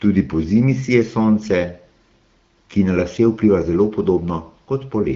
Tudi pozimi sije sonce, ki na lase vpliva zelo podobno kot